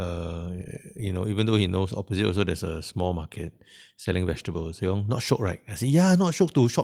uh, you know, even though he knows opposite also there's a small market selling vegetables. You know, not shocked, right? I said, yeah, not shocked to shop